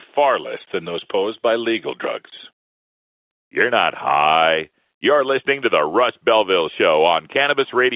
far less than those posed by legal drugs. You're not high. You're listening to the Russ Belville Show on